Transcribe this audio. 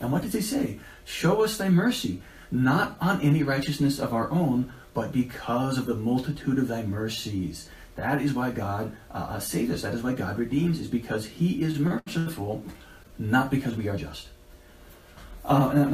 And what does he say? Show us thy mercy, not on any righteousness of our own, but because of the multitude of thy mercies. That is why God uh, uh saves us. That is why God redeems, is because He is merciful, not because we are just. Uh, now,